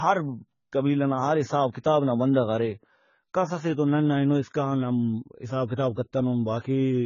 ہر قبیلہ نا ہر حساب کتاب نا بندغ ارے کسسے تو نن اینو اسکان ہم حساب کتاب کتنُن باقی